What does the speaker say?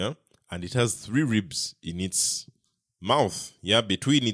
and it has three ribs in its mouth, yeah, between